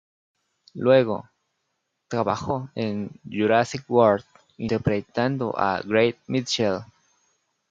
Luego, trabajó en "Jurassic World", interpretando a Gray Mitchell.